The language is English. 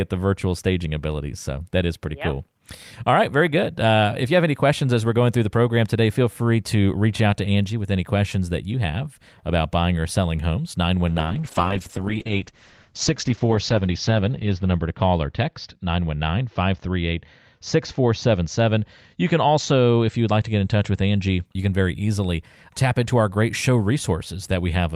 at the virtual staging abilities so that is pretty cool all right, very good. Uh, if you have any questions as we're going through the program today, feel free to reach out to Angie with any questions that you have about buying or selling homes. 919 538 6477 is the number to call or text 919 538 6477. You can also, if you'd like to get in touch with Angie, you can very easily tap into our great show resources that we have